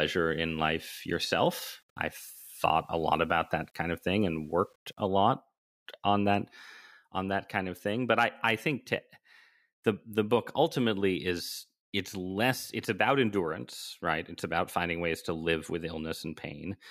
pleasure in life yourself, I thought a lot about that kind of thing and worked a lot on that on that kind of thing. But I, I think to, the the book ultimately is it's less it's about endurance, right? It's about finding ways to live with illness and pain.